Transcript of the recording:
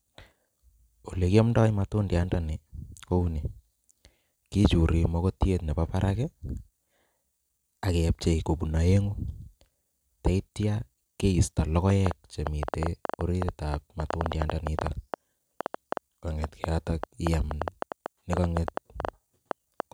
Olekiomndo matundiandani kouni, kichuri mokotiet nebo barak ak kepchei kobun oengu, yeityo keisto lokoek chemiten ng'orietab matundiandanitok kong'et yotok iyam nekong'et